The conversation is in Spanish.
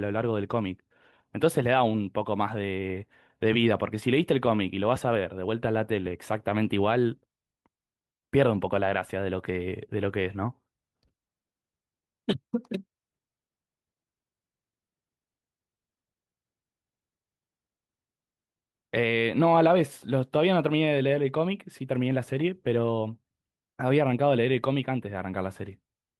lo largo del cómic. Entonces le da un poco más de, de vida, porque si leíste el cómic y lo vas a ver de vuelta a la tele exactamente igual, pierde un poco la gracia de lo que, de lo que es, ¿no? Eh, no, a la vez, lo- todavía no terminé de leer el cómic, sí terminé la serie, pero había arrancado a leer el cómic antes de arrancar la serie.